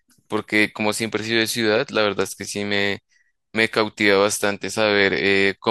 porque como siempre he sido de ciudad, la verdad es que sí me, me cautiva bastante saber eh,